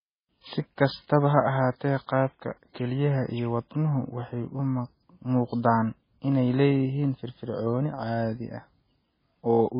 Si kastaba ha ahaatee, qaabkan, kelyaha iyo wadnuhu waxay u muuqdaan inay leeyihiin firfircooni caadi ah oo u